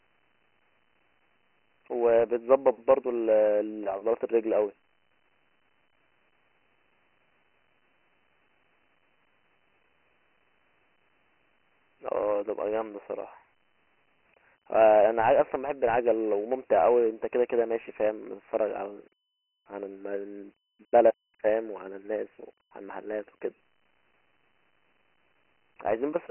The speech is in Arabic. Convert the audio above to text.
وبتظبط برضو ال- ال- عضلات الرجل قوي اه تبقى جامدة صراحة آه، انا عا- اصلا بحب العجل وممتع قوي انت كده كده ماشي فاهم بتتفرج على عن الم- البلد فاهم وعن الناس وعن المحلات وكده عايزين بس